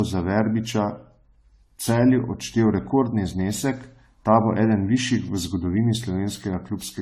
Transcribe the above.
bo za Verbiča Celju odštel rekordni znesek, ta bo eden višjih v zgodovini slovenskega klubskega